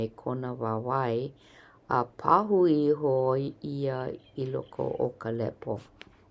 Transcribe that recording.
me kona wāwae a pahu ihola ia i loko o ka lepo